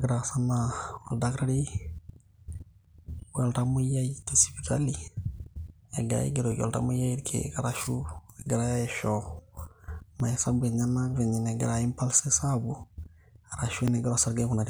nagira aasa naa oldakitari oltamoyiai tesipitali egira aigeroki oltamoyiai irkeek arashu egirae aisho mahesabu enyenak venye enegira impulses apuo arashu enegira osarge aikunari